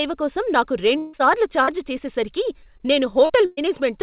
సేవకోసం నాకు రెండు సార్లు ఛార్జ్ చేసేసరికి నేను హోటల్ మేనేజ్మెంట్తో